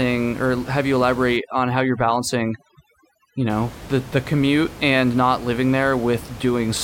or have you elaborate on how you're balancing, you know, the the commute and not living there with doing